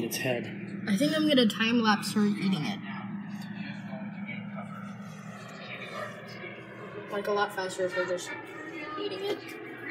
its head. I think I'm gonna time lapse her eating it. Like a lot faster if we're just eating it.